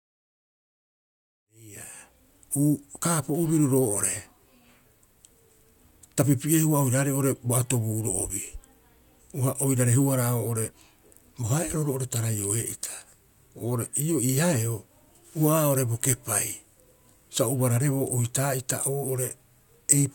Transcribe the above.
Bo aheo teera'aro a oiraareiia. Uu, kaapo'o biru roo'ore, ta pipi'ehua oiraarei bo atobuuro'obi uaha oirarehuara oo'ore bo hae'oro roo'ore Tarai'o'ee'ita. Oo'ore ii'oo ii haeoo, ua'oeaa oo'ore bo kepai, sa o ubarareboo oitaa'ita oo'ore eipa'oo